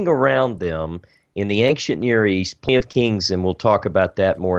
around them in the ancient Near East, plenty of kings, and we'll talk about that more